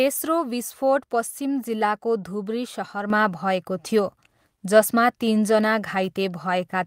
तेस्रो विस्फोट पश्चिम जिल्लाको धुब्री सहरमा भएको थियो, जसमा तिनजना घाइते भएका थिए।